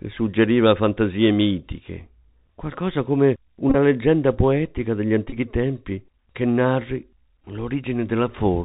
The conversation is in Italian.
che suggeriva fantasie mitiche, qualcosa come una leggenda poetica degli antichi tempi che narri l'origine della forma